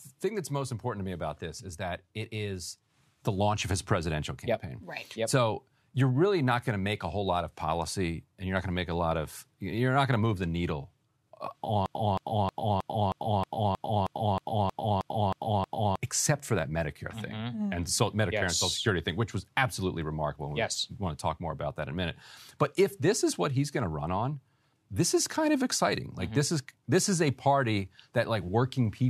thing that's most important to me about this is that it is the launch of his presidential campaign. Yep. Right. Yep. So you're really not going to make a whole lot of policy, and you're not going to make a lot of you're not going to move the needle uh, on except for that Medicare thing mm-hmm. mm-hmm. and so, Medicare yes. and Social Security thing, which was absolutely remarkable. We yes, we want to talk more about that in a minute. But if this is what he's going to run on, this is kind of exciting. Like mm-hmm. this is this is a party that like working